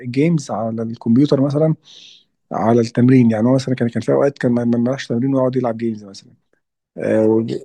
جيمز على الكمبيوتر مثلا على التمرين يعني هو مثلا كان كان في اوقات كان ما ما ملهاش تمرين ويقعد يلعب جيمز مثلا آه، وج-